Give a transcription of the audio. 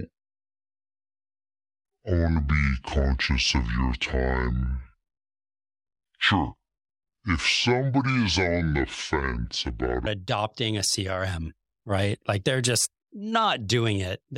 I want to be conscious of your time. Sure. If somebody is on the fence about adopting a CRM, right? Like they're just not doing it.